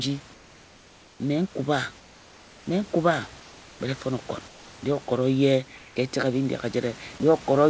nji mme n kub wa mme n kub wa bǝt e fon okot Dee okot o ye ka etek Bindeghe ejǝre. Dee okot o